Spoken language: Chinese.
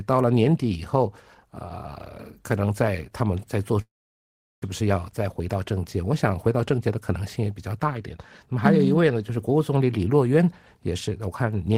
到了年底以后。呃，可能在他们再做出不是要再回到政界？我想回到政界的可能性也比较大一点。那么还有一位呢，就是国务总理李洛渊，也是我看年